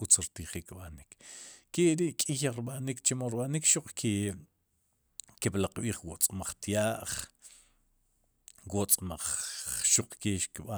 utz rtijik kb'an kek'ri k'iy rb'anik chemo rb'anik xuqke kepli qb'iij wotz'maaj tya'j qotz'maj ruqke